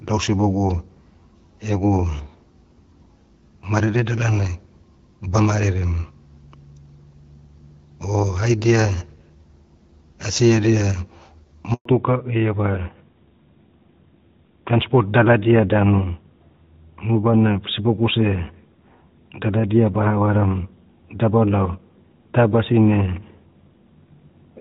lau sibogu, egu, marere dalanai, ba marerem. O haidia, asi edia, motuka eiava, transport daladia danu, unubana sibogu seh, daladia baha varam, dabalao, ta basine,